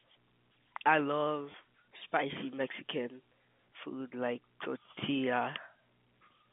I love spicy Mexican food like tortillas.